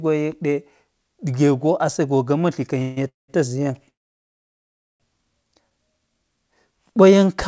gwas go yek ɗe ge go ase ga̱ ma̱dli ka̱n yek ta̱ zi yen ɓo yen